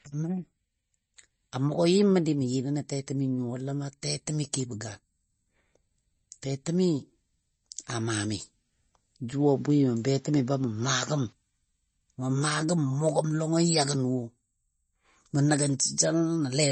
amma a mugɔ yɨm məndi mə yɨ nəno tɛtɛ mi nyuwa ləma tɛtɛmi kebɔ gaan, tɛtɛmi a maa mi. Jʊ a bwɨ mə be təmi ba mə maa gəm, mə maa gəm n mʊgəm lɔngɔ yagən wo, mə nəgan jəjalanɔle